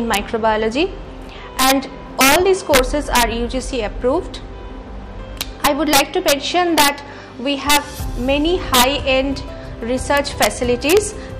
microbiology and all these courses are UGC approved. I would like to mention that we have many high-end research facilities